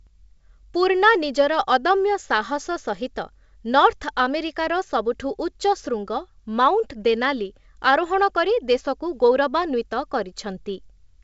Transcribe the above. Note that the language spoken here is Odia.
ପୂର୍ଣ୍ଣା ନିଜର ଅଦମ୍ୟ ସାହସ ସହିତ ନର୍ଥ ଆମେରିକାର ସବୁଠୁ ଉଚ୍ଚ ଶୃଙ୍ଗ ମାଉଂଟ ଦେନାଲି ଆରୋହଣ କରି ଦେଶକୁ ଗୌରବାନ୍ୱିତ କରିଛନ୍ତି ।